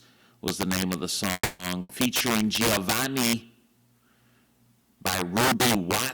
was the name of the song featuring Giovanni by Ruby